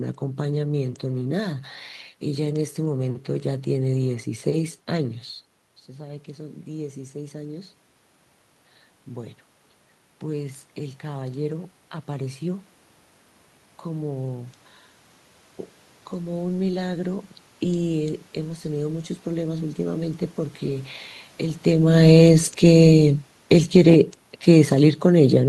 acompañamiento, ni nada. Ella en este momento ya tiene dieciséis años. ¿Usted sabe que son dieciséis años? Bueno, pues el caballero apareció. como como un milagro y hemos tenido muchos problemas últimamente porque el tema es que él quiere que salir con ella, ¿no?